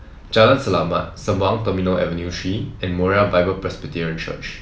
Jalan Selamat Sembawang Terminal Avenue Three and Moriah Bible Presby Church